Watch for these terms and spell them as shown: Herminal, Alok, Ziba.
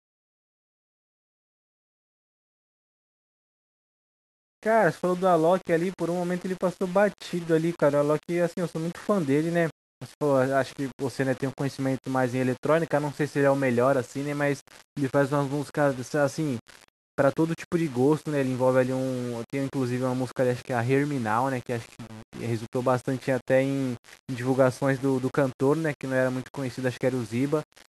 Cara, você falou do Alok ali, por um momento ele passou batido ali, cara. O Alok, assim, eu sou muito fã dele, né? Você falou, a- acho que você, né, tem um conhecimento mais em eletrônica, não sei se ele é o melhor, assim, né? Mas ele faz umas músicas, assim, para todo tipo de gosto, né? Ele envolve ali um. tem inclusive uma música ali, acho que é a Herminal, né? Que acho que resultou bastante até em, em divulgações do, do cantor, né? Que não era muito conhecido, acho que era o Ziba.